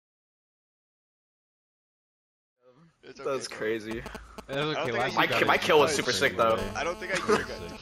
It's so easy. Oh, I stole Jared's ace, damn. okay, That's crazy. Okay, my, my, my kill was super sick, though. I don't think I got